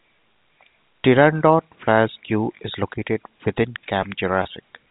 Pteranodon Flyers' queue is located within Camp Jurassic.